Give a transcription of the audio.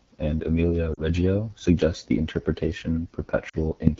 and Emilia Reggio suggest the interpretation Perpetual-incubus.